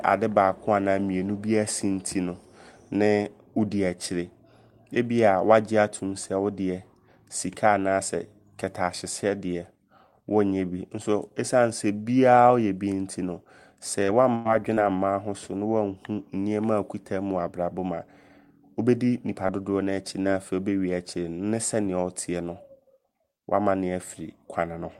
ade baako anaa mmienu bi asi nti no ne wodi akyire. Ebia wagye atom sɛ sika anaa kataahyɛdeɛ deɛ wonyɛ bi. Nso ɛsiane sɛ biaa ɔɔyɛ bi nti no sɛ wamma w'adwene amma wo ho so ne wanhu nneɛma a wokita mu wɔ abrabɔ mu a wobɛdi nnipa dodoɔ naa akyi. Na afei ɔbewie akyire no ne sɛneɛ woteɛ no wamane afiri kwane no ho.